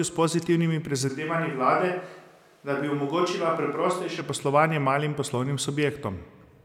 s pozitivnimi prizadevanji vlade, da bi omogočila preprostejše poslovanje malim poslovnim subjektom.